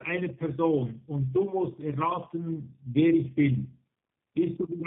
eine Person und du musst erraten, wer ich bin. Bist du